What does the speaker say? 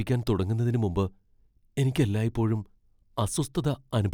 തുടങ്ങുന്നതിനുമുമ്പ് എനിക്ക് എല്ലായ്പ്പോഴും അസ്വസ്ഥത